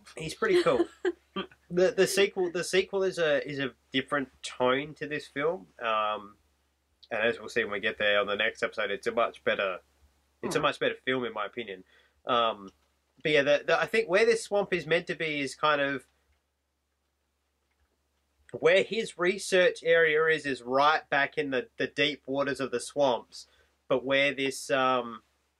He's pretty cool. the the sequel the sequel is a is a different tone to this film. Um, and as we'll see when we get there on the next episode, it's a much better it's hmm. a much better film, in my opinion. Um, but yeah, the, the, I think where this swamp is meant to be is kind of where his research area is is right back in the, the deep waters of the swamps, but where this um,